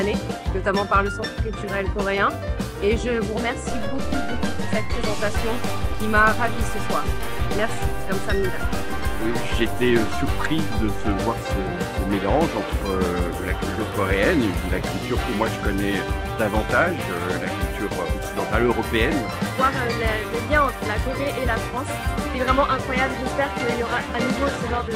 d'années, notamment par le Centre culturel coréen. Et je vous remercie beaucoup, beaucoup pour cette présentation qui m'a ravi ce soir. Merci, comme ça J'étais euh, surpris de se voir ce, mélange entre euh, la culture coréenne, et la culture que moi je connais davantage, dans européenne. Voir euh, le lien entre la Corée et la France, c'est vraiment incroyable. J'espère qu'il y aura à nouveau ce genre